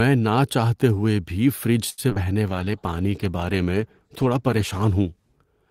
میں نہ چاہتے ہوئے بھی فریج سے بہنے والے پانی کے بارے میں تھوڑا پریشان ہوں –